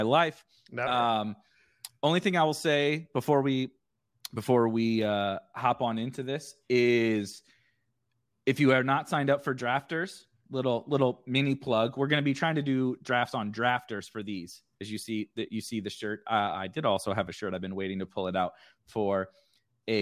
life. Um, only thing I will say before we before we uh, hop on into this is, if you are not signed up for Drafters, little little mini plug. We're going to be trying to do drafts on drafters for these. As you see that you see the shirt. Uh, I did also have a shirt. I've been waiting to pull it out for